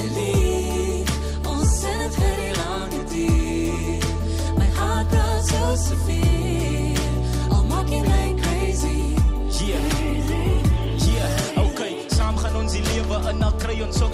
Mijn lief, onze zin het die lange dier. Mijn hart brandt zo zoveel. sogar